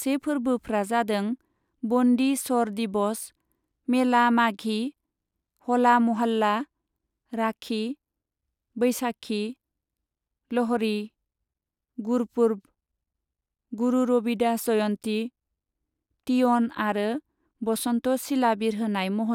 फोरबोफ्रा जादों, बन्दी छर दिबस, मेला माघी, ह'ला म'हाल्ला, राखि, बैशाखी, ल'हड़ी, गुरपर्ब, गुरु रबिदास जयन्ती, तीयन आरो बसन्त सिला बिरहोनाय